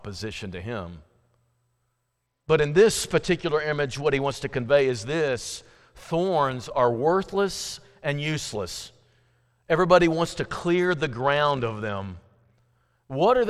opposition to him. But in this particular image, what he wants to convey is this thorns are worthless and useless. Everybody wants to clear the ground of them. What are